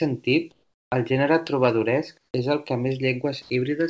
sentit, el gènere trobadoresc és el que més llengües híbrides